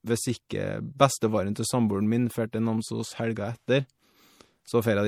Hvis ikke bestefaren til samboeren min fær til Namsos helga etter, så farer